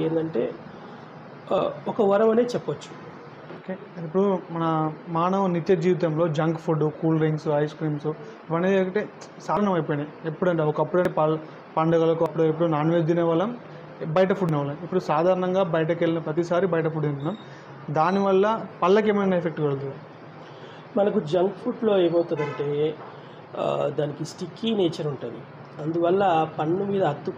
ఏంటంటే ఒక వరం అనేది చెప్పొచ్చు ఓకే ఇప్పుడు మన మానవ నిత్య జీవితంలో junk food cool drinks ice creams ఇవన్నీ ఒకటే సాధారణం అయిపోయినాయి ఎప్పుడంటే ఒకప్పుడు పండుగలకు అప్పుడు ఎప్పుడు నాన్ వెజ్ తినేవాళ్ళం బయట ఫుడ్ తినేవాళ్ళం ఇప్పుడు సాధారణంగా బయటకు వెళ్ళిన ప్రతిసారి బయట ఫుడ్ తింటున్నాం దానివల్ల పళ్ళకి ఏమైనా ఎఫెక్ట్ కలుగుతుంది మనకు జంక్ ఫుడ్లో ఏమవుతుందంటే దానికి స్టిక్కీ నేచర్ ఉంటుంది అందువల్ల పన్ను మీద